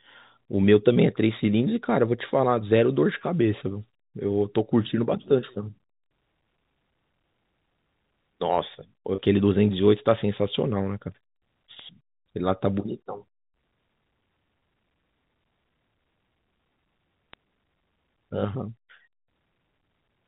O meu também é três cilindros e, cara, eu vou te falar, zero dor de cabeça, viu? Eu tô curtindo bastante, cara. Nossa, aquele 208 tá sensacional, né, cara? Ele lá tá bonitão. Aham.